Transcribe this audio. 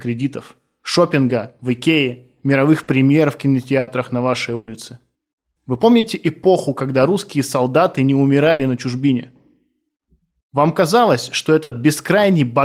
кредитов, шопинга в Икее мировых премьер в кинотеатрах на вашей улице. Вы помните эпоху, когда русские солдаты не умирали на чужбине? Вам казалось, что этот бескрайний,